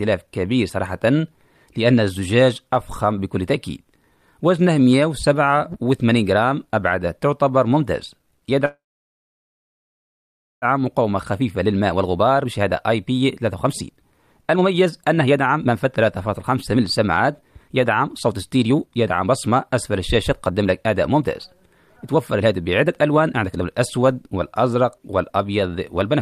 كبير صراحة لأن الزجاج أفخم بكل تأكيد وزنه 187 جرام أبعد تعتبر ممتاز يدعم مقاومة خفيفة للماء والغبار بشهادة اي بي 53 المميز أنه يدعم منفذ 3.5 ملي سماعات يدعم صوت ستيريو يدعم بصمة أسفل الشاشة تقدم لك أداء ممتاز يتوفر الهاتف بعدة ألوان عندك اللون الأسود والأزرق والأبيض والبنفسجي